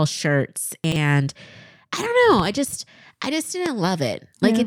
shirts and I don't know, I just I just didn't love it. Like yeah. it